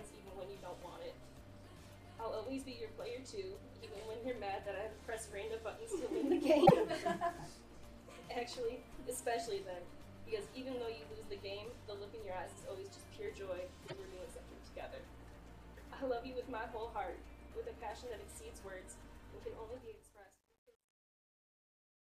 even when you don't want it. I'll always be your player two, even when you're mad that I press random buttons to win the game. Actually, especially then, because even though you lose the game, the look in your eyes is always just pure joy we're doing something together. I love you with my whole heart, with a passion that exceeds words and can only be expressed in kisses, unspoken conversation,